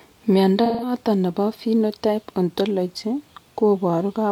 Mnyondo noton nebo Phenotype Ontology koboru